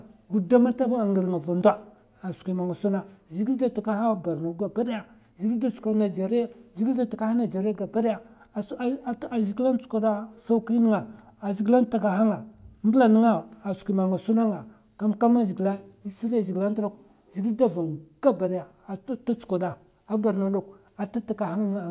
gudam ta ngar nga va ndo a skwi man nga suna. Zhègil da takaha borno gabadaya, zhègil da tsukwa najèriya zhègil da takaha najèri gabadaya, a zhègila tsukwa sauki nènga a zhègila takaha nga nènga nta skwi man nga suna nga. kam kam zhègila è tsiriya zhègila nt'dok, zhègil da vang duka gabadaya ata tsukwada a borno dok ata takaha nga